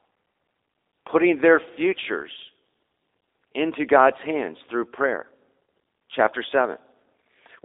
putting their futures into God's hands through prayer. Chapter 7.